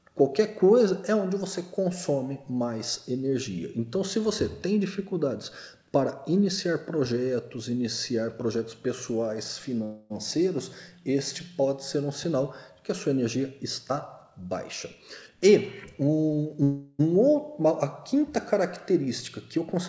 qualquer coisa, é onde você consome mais energia. Então, se você tem dificuldades para iniciar projetos, iniciar projetos pessoais, financeiros, este pode ser um sinal de que a sua energia está baixa. E um, um outro, a quinta característica que eu considero